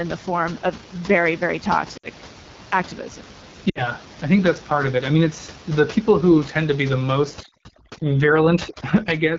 in the form of very very toxic activism. Yeah, I think that's part of it. I mean, it's the people who tend to be the most virulent, I guess,